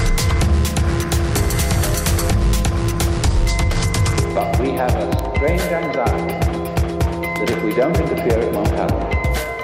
have a strange anxiety that if we don't interfere, it won't happen.